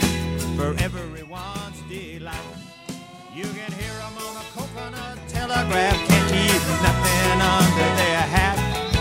for everyone's delight. You can hear them on a coconut.